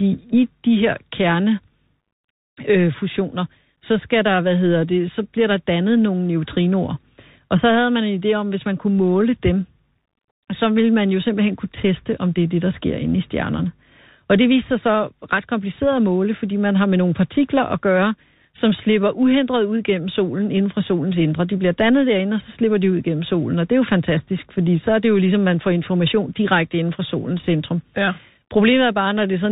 i de her kerne øh, fusioner, så skal der, hvad hedder det, så bliver der dannet nogle neutrinoer. Og så havde man en idé om, hvis man kunne måle dem, så ville man jo simpelthen kunne teste, om det er det, der sker inde i stjernerne. Og det viste sig så ret kompliceret at måle, fordi man har med nogle partikler at gøre, som slipper uhindret ud gennem solen inden fra solens indre. De bliver dannet derinde, og så slipper de ud gennem solen, og det er jo fantastisk, fordi så er det jo ligesom, man får information direkte inden fra solens centrum. Ja. Problemet er bare, når det er så